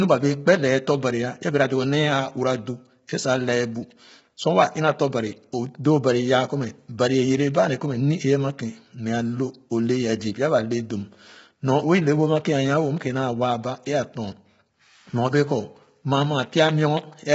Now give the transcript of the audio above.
ba bee kpe le tɔ bari ah bɛga doo nee a vura du é sa lɛ bu sor waa iha tɔ bari o doo bani yaa kɔ mɛ bari é yɛrɛ ba kɔ ma ni-ee a ma kèn ma a lo o le yɛ zii pya ba le dum nor-we i le bu ama ah wo kèn naa waa ba lo a tɔn nor bee kɔ maa maa pya myzon é